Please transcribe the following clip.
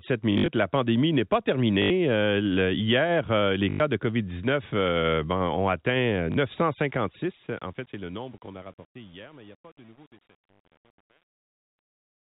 minutes. La pandémie n'est pas terminée. Euh, hier, euh, les cas de COVID-19 euh, ben, ont atteint 956. En fait, c'est le nombre qu'on a rapporté hier, mais il n'y a pas de nouveaux décès. Ça, c'est la bonne nouvelle. Mais quand on